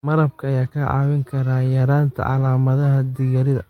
Malabka ayaa kaa caawin kara yaraynta calaamadaha dhiig-yarida.